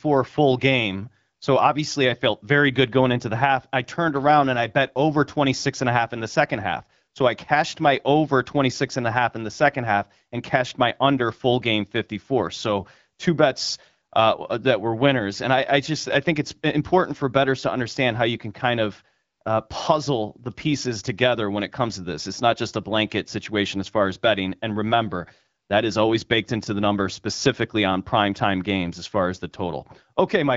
full game so obviously, I felt very good going into the half. I turned around and I bet over 26 and a half in the second half. So I cashed my over 26 and a half in the second half and cashed my under full game 54. So two bets uh, that were winners. And I, I, just I think it's important for betters to understand how you can kind of uh, puzzle the pieces together when it comes to this. It's not just a blanket situation as far as betting. And remember, that is always baked into the number, specifically on primetime games as far as the total. Okay,